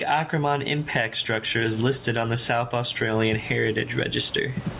Acraman Impact Structure is listed on the South Australian Heritage Register.